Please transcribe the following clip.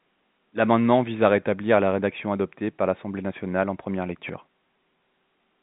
L’amendement vise à rétablir la rédaction adoptée par l’Assemblée nationale en première lecture.